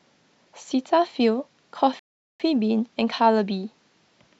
Cetaphil Coffee Bean and Calbee